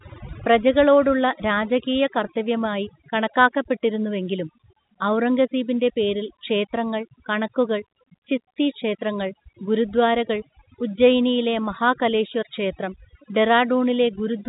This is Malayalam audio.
പ്രജകളോടുള്ള രാജകീയ കർത്തവ്യമായി കണക്കാക്കപ്പെട്ടിരുന്നുവെങ്കിലും, ഔറംഗസീബിന്റെ പേരിൽ ക്ഷേത്രങ്ങൾ, കണക്കുകൾ, ചിസ്തി ക്ഷേത്രങ്ങൾ, ഗുരുദ്വാരകൾ, ഉജ്ജയിനിയിലെ മഹാകലേശ്വർ ക്ഷേത്രം, ഡെറാഡൂണിലെ ഗുരുദ്വാര,